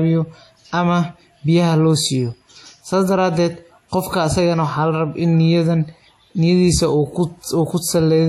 ama biyaxa sida loosiyo sas daraded qofka asaga nex waxa larab in niyadisa u kusaladiyo